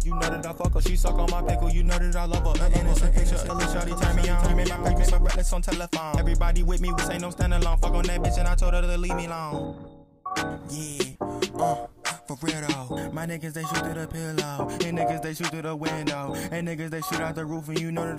You know that I fuck her. She suck on my pickle. You know that I love her. An innocent picture. Ella shawty turn me on. You made my acting so reckless on telephone. Everybody with me, we say no stand alone. Fuck on that bitch, and I told her to leave me alone. Yeah, uh. For real though, my niggas they shoot through the pillow, and niggas they shoot through the window, and niggas they shoot out the roof, and you know that